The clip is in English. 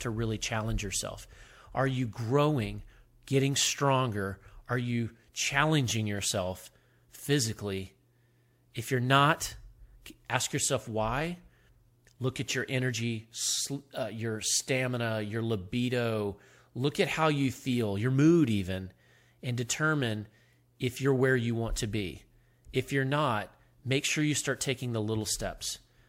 to really challenge yourself? Are you growing, getting stronger? Are you challenging yourself physically? If you're not, ask yourself why. Look at your energy, uh, your stamina, your libido. Look at how you feel, your mood, even and determine if you're where you want to be. If you're not, make sure you start taking the little steps.